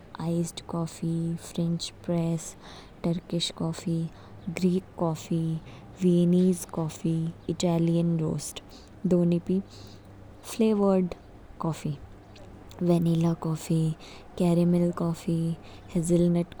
Iced coffee, French press, Turkish coffee, Greek coffee, Viennese coffee, Italian roast. दो निपी flavoured coffee, vanilla coffee, caramel coffee, hazelnut